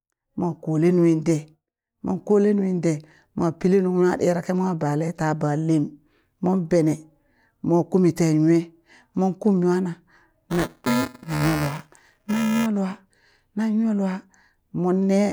mo kole nwin ɗe mon kole nwin de mo pili nung nwa ɗirakki mo bale ta ban lem mon benne mo kumi teen nwe mon kum nwana na ɗwi na nyo lua nan nyo lua nan nyo lua mon ne